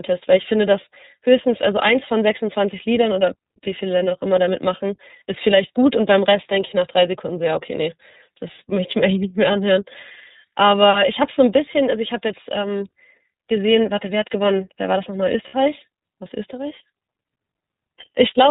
Contest, weil ich finde, dass höchstens, also eins von 26 Liedern oder wie viele Länder auch immer da mitmachen, ist vielleicht gut und beim Rest denke ich nach drei Sekunden so, ja, okay, nee, das möchte ich mir eigentlich nicht mehr anhören. Aber ich habe so ein bisschen, also ich habe jetzt ähm, gesehen, warte, wer hat gewonnen? Wer war das nochmal? Österreich? Aus Österreich? Ich glaube,